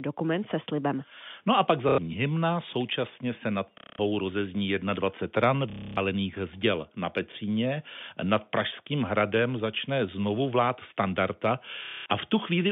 dokument se slibem. No a pak zazní hymna, současně se nad Prahou rozezní 21 ran vypálených z děl na Petříně, nad Pražským hradem začne znovu vlád standarta a v tu chvíli